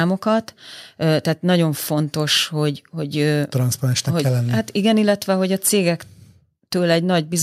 számokat, tehát nagyon fontos, hogy... hogy Transzparensnek kell lenni. Hát igen, illetve, hogy a cégektől egy nagy